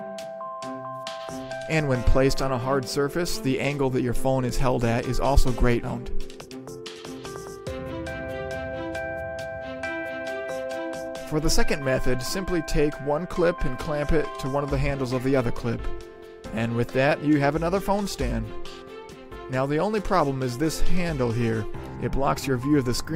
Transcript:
And when placed on a hard surface, the angle that your phone is held at is also great sound. For the second method, simply take one clip and clamp it to one of the handles of the other clip. And with that, you have another phone stand. Now the only problem is this handle here. It blocks your view of the screen